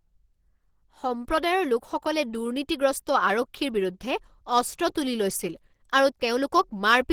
সম্প্ৰদায়ৰ লোকসকলে দুৰ্নীতিগ্ৰস্ত আৰক্ষীৰ বিৰুদ্ধে অস্ত্ৰ তুলি লৈছিল আৰু তেওঁলোকক মাৰপিট